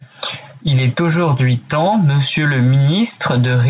Il est aujourd’hui temps, monsieur le ministre, de